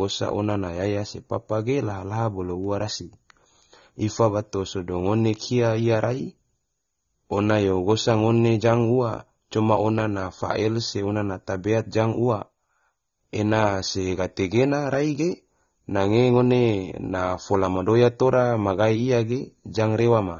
gosa ona na yaya se papa ge laha-laha bolo ua rasi, ifa bato sodo ngone kia ia rai, ona yo gosa ngone jang ua, coma ona na fael se ona na tabeat jang ua, ena se gate gena rai ge, nage ngone na fola ma doya tora ma gai ia ge jang rewa ma